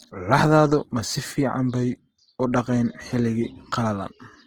laxdaadu ma si fiican bay u daaqeen xilliga qalalan